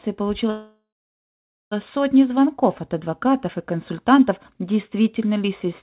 получило сотни звонков от адвокатов и консультантов, действительно ли